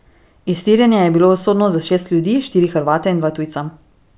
Iztirjenje je bilo usodno za šest ljudi, štiri Hrvate in dva tujca.